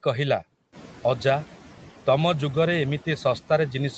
କହିଲା, ଅଜା, ତମଯୁଗରେ ଏମିତି ଶସ୍ତାରେ ଜିନିଷ